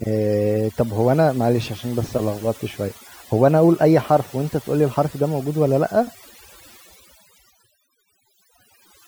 آه طب هو أنا معلش عشان بس لخبطت شوية هو أنا أقول أي حرف وأنت تقول لي الحرف ده موجود ولا لأ